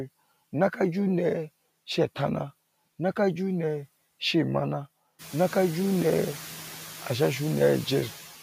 unaka ju ude sai tana sosai unaka ju unɛ sai mana naka ju unɛ aso unɛ cher